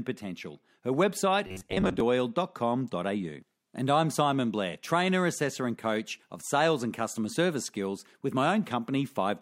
potential. Her website is emmadoyle.com.au. And I'm Simon Blair, trainer, assessor, and coach of sales and customer service skills with my own company, Five